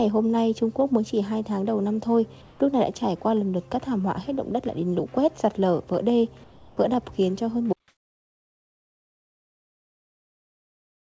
hôm nay, Trung Quốc mới chỉ 2 tháng đầu năm thôi, nước này đã trải qua lần lượt các thảm họa hết động đất lại đến lũ quét, sạt lở, vỡ đê. Vỡ đập khiến cho hơn Xuyên,